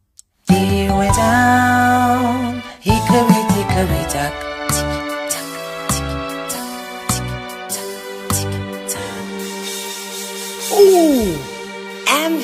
Deer went down, hickory dickory dock. Ooh, and